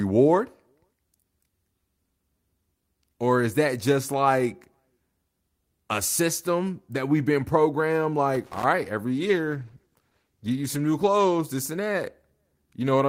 reward? Or is that just like a system that we've been programmed like, all right, every year, get you some new clothes, this and that. You know what